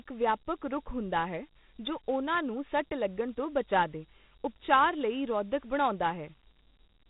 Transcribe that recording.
ਇੱਕ ਵਿਆਪਕ ਰੁਖ ਹੁੰਦਾ ਹੈ ਜੋ ਉਹਨਾਂ ਨੂੰ ਸੱਟ ਲੱਗਣ ਤੋਂ ਬਚਾ ਦੇ ਉਪਚਾਰ ਲਈ ਰੋਧਕ ਬਣਾਉਂਦਾ ਹੈ।